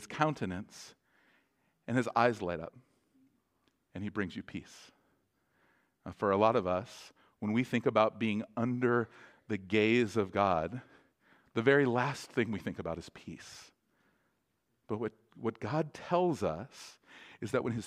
countenance, and his eyes light up, and he brings you peace. Now, for a lot of us, when we think about being under the gaze of God, the very last thing we think about is peace. But what, what God tells us is that when his